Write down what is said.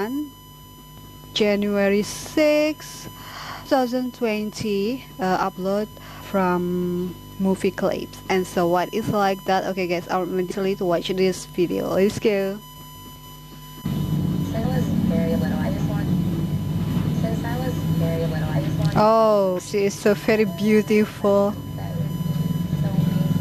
one, January 6th. 2020 uh, upload from movie clips and so what is like that okay guys i am you to watch this video let's go oh she is so very beautiful